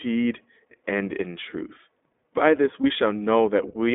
deed and in truth. By this we shall know that we